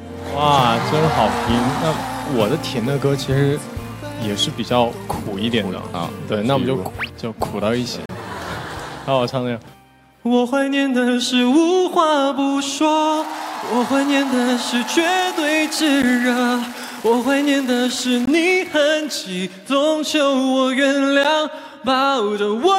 哇，真好听！那我的甜的歌其实也是比较苦一点的啊。对，那我们就就苦到一起。好，我唱那个：我怀念的是无话不说，我怀念的是绝对炙热，我怀念的是你很激动求我原谅，抱着我